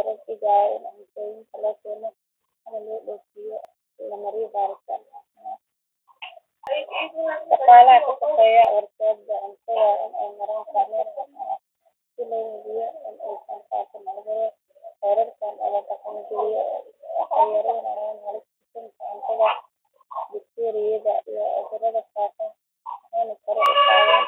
xeerar dhigaya in cuntooyinka la keeno ama la dhoofiyo la mariyo baaritaan caafimaad si loo hubiyo tayada. Shaqaalaha ka shaqeeya warshadaha cuntada waa in ay maraan kormeer caafimaad si loo hubiyo in aysan faafin cudurro. Xeerarkan oo la dhaqangeliyo waxay yaraynayaan halista sunta cuntada, bakteeriyada, iyo cudurrada faafa waxayna sare u qaadaan